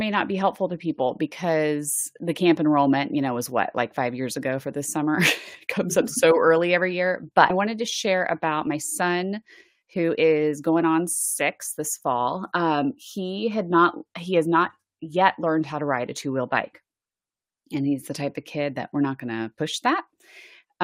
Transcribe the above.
may not be helpful to people because the camp enrollment, you know, was what like five years ago for this summer comes up so early every year. But wanted to share about my son who is going on six this fall. Um, he had not, he has not yet learned how to ride a two wheel bike, and he's the type of kid that we're not going to push that.